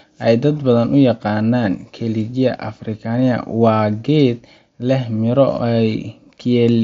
ay dad badan u yaqaannaan Kigelia africana waa geed leh miro u eg